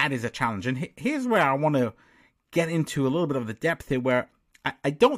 that is a challenge. And here's where I want to get into a little bit of the depth here, where I, don't